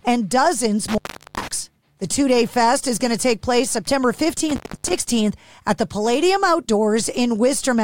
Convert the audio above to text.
and dozens acts. The two day fest is going to take place September 15th 16th at the Palladium Outdoors in Worcester,